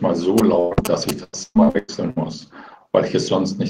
so laut, dass ich das Zimmer wechseln muss, weil ich es sonst nicht